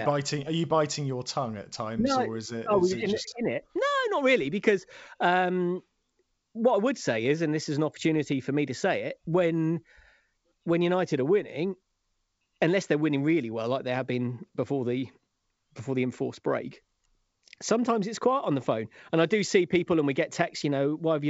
you biting? Are you biting your tongue at times, no, or is it? Oh, is in, just... in, it? No, not really, because um, what I would say is, and this is an opportunity for me to say it, when when United are winning, unless they're winning really well, like they have been before the before the enforced break. Sometimes it's quiet on the phone, and I do see people, and we get texts. You know, why have you